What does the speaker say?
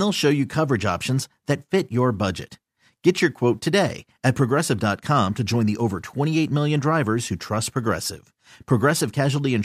they'll show you coverage options that fit your budget. Get your quote today at progressive.com to join the over 28 million drivers who trust Progressive. Progressive Casualty